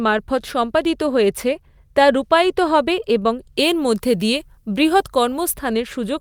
মারফৎ সম্পাদিত হয়েছে তা রূপায়িত হবে এবং এর মধ্য দিয়ে বৃহৎ কর্মসংস্থানের সুযোগ